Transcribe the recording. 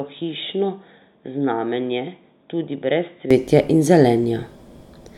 hišno znamenje tudi brez cvetja in zelenja.